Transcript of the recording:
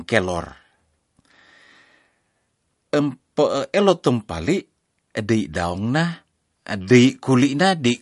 kelor empe eelot tempali edei daong na edei kuli na dei